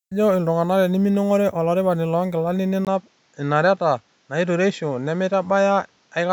Kejo iltunganak, teniming'or olaripani loo nkilani ninap inareta naitureisho, nemeitabaya